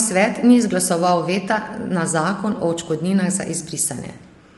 svet ni izglasoval veta na zakon o odškodninah za izbrisane.